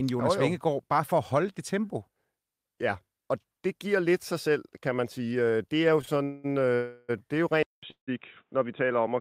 end Jonas jo, jo. Vingegaard, bare for at holde det tempo. Ja, og det giver lidt sig selv, kan man sige. Øh, det er jo sådan, øh, det er jo ren fysik, når vi taler om at køre op ad bjerge.